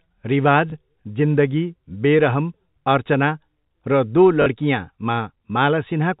रिवाज, जिन्दगी, बेरहम, अर्चना र दो लडकीयांमा माला सिन्हाको